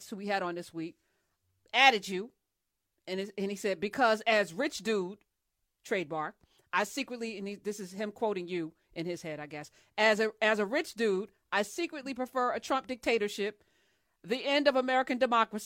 who we had on this week, added you, and, and he said because as rich dude, trademark, I secretly, and he, this is him quoting you in his head, I guess. As a as a rich dude, I secretly prefer a Trump dictatorship, the end of American democracy,